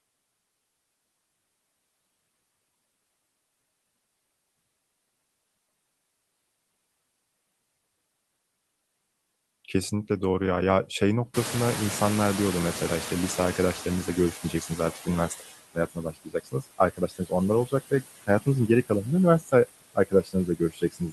Kesinlikle doğru ya. Ya şey noktasında insanlar diyordu mesela işte lise arkadaşlarınızla görüşmeyeceksiniz artık üniversite hayatına başlayacaksınız. Arkadaşlarınız onlar olacak ve hayatınızın geri kalanında üniversite arkadaşlarınızla görüşeceksiniz derlerdi.